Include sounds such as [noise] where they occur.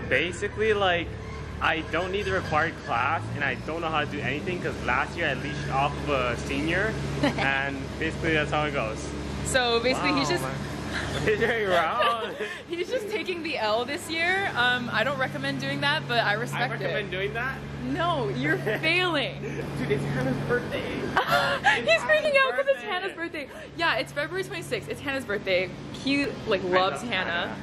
basically, like, I don't need the required class, and I don't know how to do anything because last year I leashed off of a senior, [laughs] and basically that's how it goes. So, basically, wow, he's just doing [laughs] wrong. [laughs] He's just taking the L this year. Um, I don't recommend doing that, but I respect it. I recommend it. doing that? No, you're [laughs] failing. Dude, it's Hannah's birthday. it's He's freaking out because it's Hannah's birthday. Yeah, it's February 26th. It's Hannah's birthday. He like loves Hannah.